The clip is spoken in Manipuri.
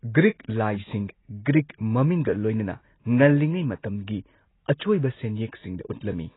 ꯒ꯭ꯔꯤꯛ ꯂꯥꯏꯁꯤꯡ, ꯒ꯭ꯔꯤꯛ ꯃꯃꯤꯡꯒ ꯂꯣꯏꯅꯅ, ꯉꯜꯂꯤꯉꯩ ꯃꯇꯝꯒꯤ ꯑꯆꯣꯏꯕ ꯁꯦꯟꯌꯦꯛꯁꯤꯡꯗ ꯎꯠꯂꯝꯃꯤ꯫